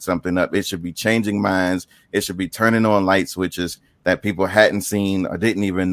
something up, it should be changing minds. It should be turning on light switches that people hadn't seen or didn't even